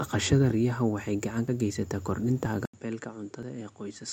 Dhaqashada riyaha waxay gacan ka geysataa kordhinta haqab-beelka cuntada ee qoysaska